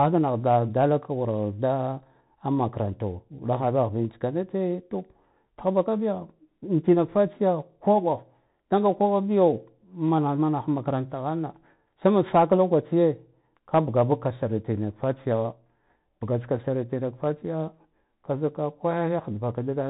tkhakhak na ‘da-dalak wurda a makaranto uɗaghe bakhvintska naceto tkhbakabiyo intinak fatsiyo kobo da nga koɓabiyo manakh manakh makaranta ghalna tammak sak lokaciye ka babakka thra tenaka fatsiyo bgatska thra renak fatsiya ka zika kwaya yakh bako dgal